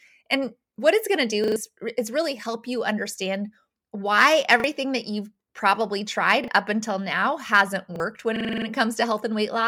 And what it's going to do is it's really help you understand why everything that you've probably tried up until now hasn't worked when it comes to health and weight